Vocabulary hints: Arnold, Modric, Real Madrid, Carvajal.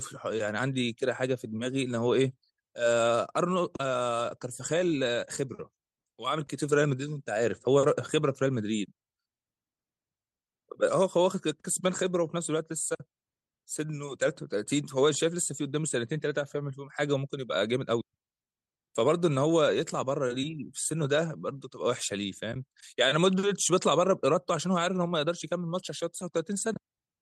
في الحوار يعني عندي كده حاجه في دماغي ان هو ايه آه ارنولد آه كارفخال آه، خبره وعامل كتير في ريال مدريد انت عارف هو ر- خبره في ريال مدريد هو هو واخد كسبان خبره وفي نفس الوقت لسه سنه 33 فهو شايف لسه في قدامه سنتين ثلاثه عارف يعمل فيهم حاجه وممكن يبقى جامد فبرضه ان هو يطلع بره ليه في سنه ده برضه تبقى وحشه ليه فاهم يعني مودريتش بيطلع بره بارادته عشان هو عارف ان هو ما يقدرش يكمل ماتش عشان هو 39 سنه